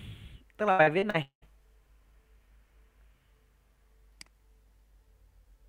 tức là bài viết này